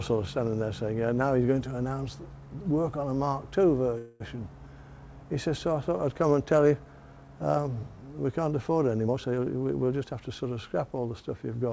sort of standing there saying, yeah, now he's going to announce work on a Mark II version. He says, so I thought I'd come and tell you, um, we can't afford it anymore, so we'll just have to sort of scrap all the stuff you've got,